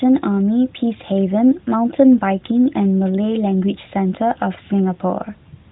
Army Peacehaven Mountain Biking and Malay Language Centre of Singapore